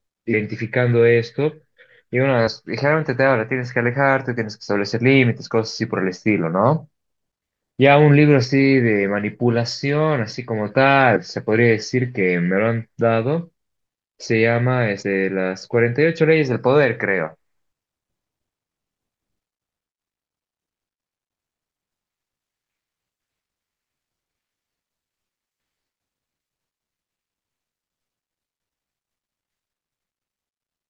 identificando esto. Y unas, ligeramente te habla, tienes que alejarte, tienes que establecer límites, cosas así por el estilo, ¿no? Ya un libro así de manipulación, así como tal, se podría decir que me lo han dado, se llama este, Las cuarenta y ocho Leyes del Poder, creo.